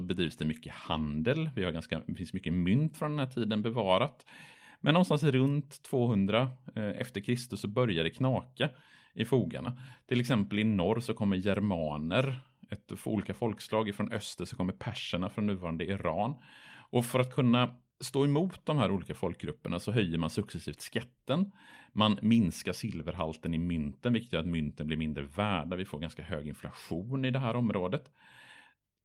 bedrivs det mycket handel. Vi har ganska, det finns mycket mynt från den här tiden bevarat. Men någonstans runt 200 eh, efter Kristus så börjar det knaka i fogarna. Till exempel i norr så kommer germaner, ett för olika folkslag, Ifrån öster så kommer perserna från nuvarande Iran. Och för att kunna stå emot de här olika folkgrupperna så höjer man successivt skatten. Man minskar silverhalten i mynten, vilket gör att mynten blir mindre värda. Vi får ganska hög inflation i det här området.